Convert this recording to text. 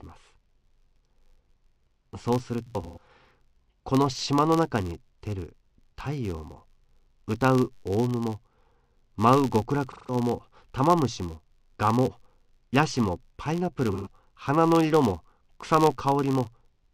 ますそうするとこの島の中に照る太陽も歌うオウムも舞う極楽鳥もムシもガもヤシもパイナップル花の色も草の香りも